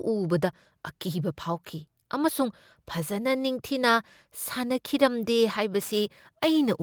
ꯎꯕꯗ ꯑꯀꯤꯕ ꯐꯥꯎꯈꯤ ꯑꯃꯁꯨꯡ ꯐꯖꯅ ꯅꯤꯡꯊꯤꯅ ꯁꯅꯈꯤꯔꯝꯗꯦ ꯍꯥꯏꯕꯁꯤ ꯑꯩꯅ ꯎꯕ